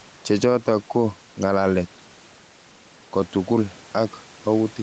chechotok ko ng'alalet kotugul ak autik.